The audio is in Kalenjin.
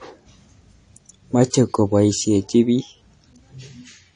Mache kopoisyechi piik.